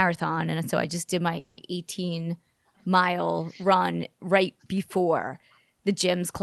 marathon, and so I just did my 18 mile run right before the gyms